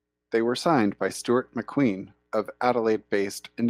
They were signed by Stuart MacQueen of Adelaide-based